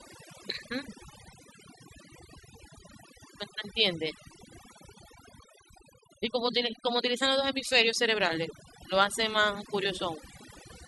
¿Mm? ¿No entiendes? Y como, tiene como utilizan los dos hemisferios cerebrales, lo hace más curioso aún.